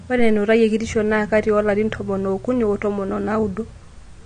Ore enutai ekitisho na kati oo larin tomon ookuni oo tomon o naudo